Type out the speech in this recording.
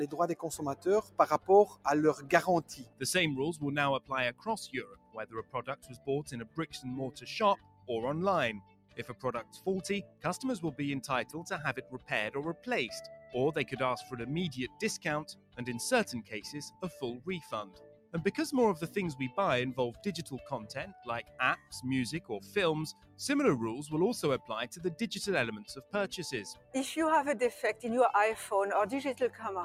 les droits des consommateurs par rapport à leurs garanties. The same rules will now apply across Europe, whether a product was bought in a bricks and mortar shop or online. If a product's faulty, customers will be entitled to have it repaired or replaced, or they could ask for an immediate discount and, in certain cases, a full refund. And because more of the things we buy involve digital content, like apps, music, or films, similar rules will also apply to the digital elements of purchases. If you have a defect in your iPhone or digital camera,